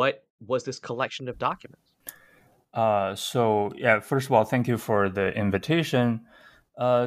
what was this collection of documents? Uh, so yeah, first of all, thank you for the invitation. Uh,